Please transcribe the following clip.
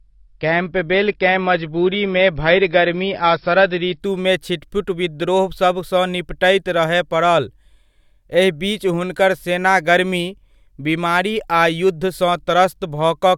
Campbell केँ मजबूरीमे भरि गरमी आ शरद ऋतुमे छिटपुट विद्रोह सभ सऽ निपटैत रहय पड़ल, एहि बीच हुनकर सेना गर्मी, बीमारी आ युद्ध सऽ त्रस्त भऽ कऽ